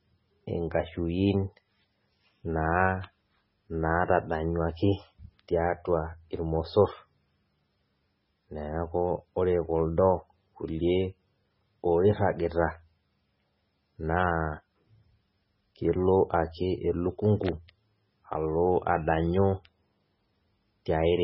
enkashui na natadanyaki tiatua irmosor, neaku ore kuldo kulie oiragita na kelo ake elukungu alo adanyu tiai